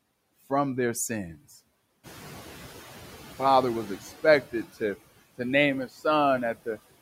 from their sins father was expected to, to name his son at the,